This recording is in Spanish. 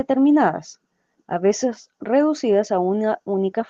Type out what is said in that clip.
determinadas, a veces reducidas a una única